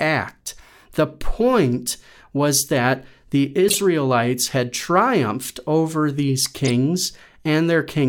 act. The point was that the Israelites had triumphed over these kings and their